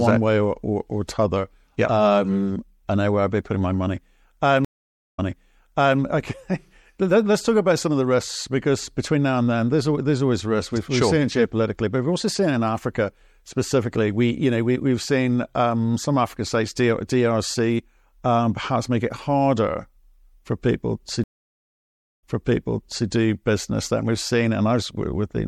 one way or, or, or t'other. Yeah, um, I know where I'll be putting my money. Um, okay. Let's talk about some of the risks because between now and then, there's always, there's always risks. We've, we've sure. seen it geopolitically, but we've also seen in Africa specifically. We you know we we've seen um, some African states, DR, DRC, um, perhaps make it harder for people to do business than we've seen. And I was with the